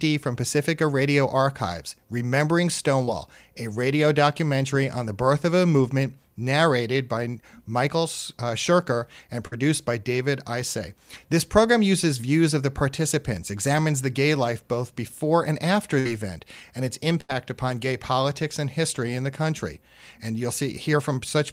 from Pacifica Radio Archives, Remembering Stonewall, a radio documentary on the birth of a movement narrated by Michael uh, Shirker and produced by David Isay. This program uses views of the participants, examines the gay life both before and after the event, and its impact upon gay politics and history in the country. And you'll see hear from such